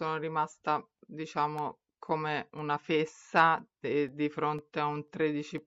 sono rimasta, diciamo, come una fessa de- di fronte a un 13